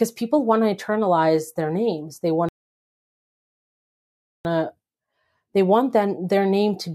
people want to eternalize their names, they want to, they want then their name to